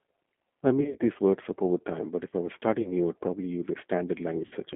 I made these words up over time, but if I were starting new I would probably use a standard language such as